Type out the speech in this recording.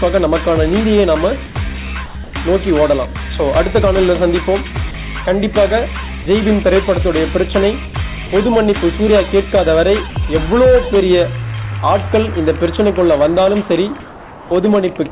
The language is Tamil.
நமக்கான நீதியை நம்ம நோக்கி ஓடலாம் ஸோ அடுத்த காணொலியில் சந்திப்போம் கண்டிப்பாக ஜெய்பின் திரைப்படத்துடைய பிரச்சனை பொது மன்னிப்பு சூர்யா கேட்காத வரை எவ்வளோ பெரிய ஆட்கள் இந்த பிரச்சனைக்குள்ளே வந்தாலும் சரி பொது மன்னிப்பு